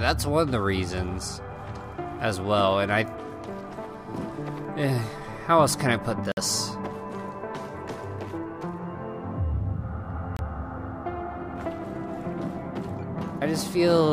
that's one of the reasons as well, and I... Eh, how else can I put this? I just feel